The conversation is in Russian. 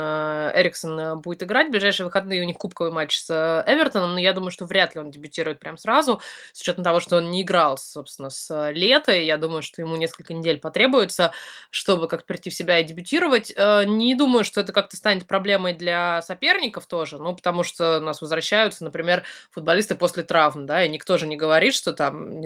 собственно, Эриксон э, будет играть. В ближайшие выходные у них кубковый матч с э, Эвертоном, но я думаю, что вряд ли он дебютирует прям сразу, с учетом того, что он не играл, собственно, с лета. И я думаю, что ему несколько недель потребуется, чтобы как-то прийти в себя и дебютировать. Э, не думаю, что это как-то станет проблемой для соперников тоже, ну, потому что у нас возвращаются, например, футболисты после травм, да, и никто же не говорит, что там, не